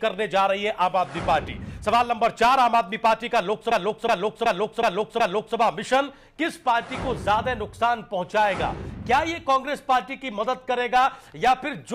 करने जा रही है आम आदमी पार्टी सवाल नंबर चार आम आदमी पार्टी का लोकसभा मिशन किस पार्टी को ज्यादा नुकसान पहुंचाएगा क्या यह कांग्रेस पार्टी की मदद करेगा या फिर